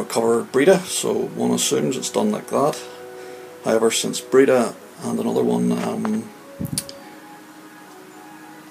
recovered Breda, so one assumes it's done like that. However, since Breda and another one, um, I